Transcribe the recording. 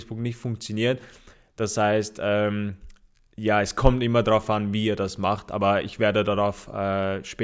nicht funktioniert. Das heißt, ähm, ja, es kommt immer darauf an, wie ihr das macht, aber ich werde darauf äh, später